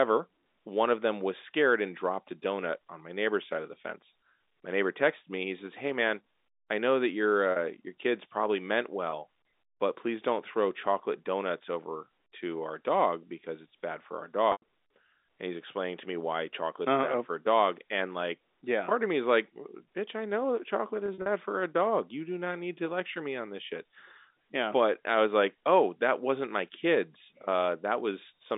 However, one of them was scared and dropped a donut on my neighbor's side of the fence. My neighbor texted me. He says, "Hey man, I know that your uh, your kids probably meant well, but please don't throw chocolate donuts over to our dog because it's bad for our dog." And he's explaining to me why chocolate is Uh-oh. bad for a dog, and like yeah. Part of me is like, bitch, I know that chocolate is bad for a dog. You do not need to lecture me on this shit. Yeah. But I was like, oh, that wasn't my kids. Uh, that was some